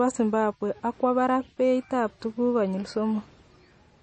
Zimbabwe ak kwo barak beit ab tuguk konyil somok.